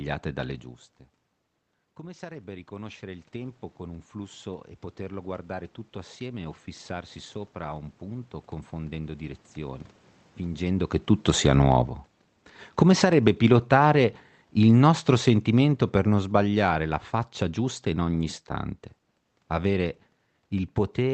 dalle giuste? Come sarebbe riconoscere il tempo con un flusso e poterlo guardare tutto assieme o fissarsi sopra a un punto confondendo direzioni, fingendo che tutto sia nuovo? Come sarebbe pilotare il nostro sentimento per non sbagliare la faccia giusta in ogni istante? Avere il potere